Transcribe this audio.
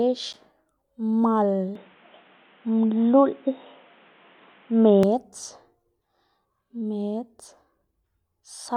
mal, mluꞌl, medz medz,